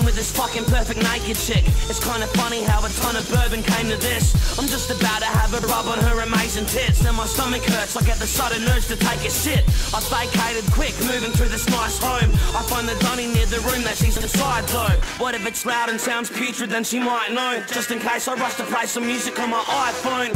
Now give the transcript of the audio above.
with this fucking perfect naked chick It's kinda funny how a ton of bourbon came to this I'm just about to have a rub on her amazing tits Then my stomach hurts, I get the sudden urge to take a shit I vacated quick, moving through this nice home I find the dunny near the room that she's inside though What if it's loud and sounds putrid, then she might know Just in case I rush to play some music on my iPhone